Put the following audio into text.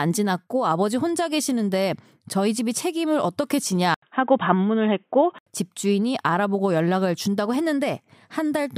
안 지났고 아버지 혼자 계시는데 저희 집이 책임을 어떻게 지냐 하고 반문을 했고 집주인이 알아보고 연락을 준다고 했는데 한 달